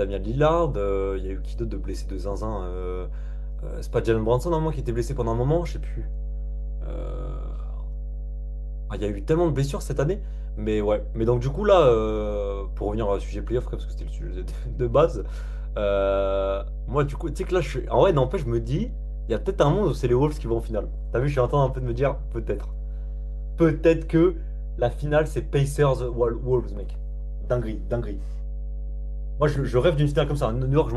Damian Lillard, euh, il y a eu qui d'autre de blessé de zinzin? euh, euh, c'est pas Jalen Brunson, normalement, qui était blessé pendant un moment, je sais plus. Euh, ah, Il y a eu tellement de blessures cette année. Mais ouais. Mais donc du coup là, euh, pour revenir au sujet playoff, parce que c'était le sujet de, de base, euh, moi du coup, tu sais que là, je suis... En vrai, n'empêche, je me dis, il y a peut-être un monde où c'est les Wolves qui vont en finale. T'as vu, je suis en train un peu de me dire, peut-être. Peut-être que la finale, c'est Pacers-Wolves, mec. Dinguerie, dinguerie. Moi, je, je rêve d'une finale comme ça. New York, je